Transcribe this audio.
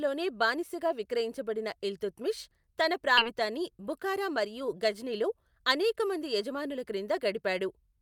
బానిసగా విక్రయించబడిన ఇల్తుత్మిష్ తన ప్రారంభ జీవితాన్ని బుఖారా మరియు ఘజ్నీలో అనేకమంది యజమానుల క్రింద గడిపాడు.